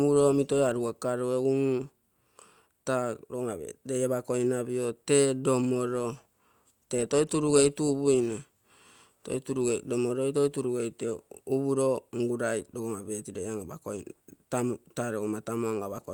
muuro omi toi arugakaro gu mm taa logomma birthday apakoinapio tee lomoro tee toi turugeitu upuine, lomoroi toi turugeitue upuro ngurai logomma birthday an-apakoingu.